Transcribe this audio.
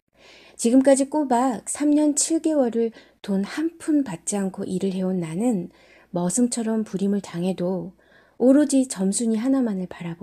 지금까지 꼬박 3년 7개월을 돈 한 푼 받지 않고 일을 해온 나는 머슴처럼 부림을 당해도 오로지 점순이 하나만을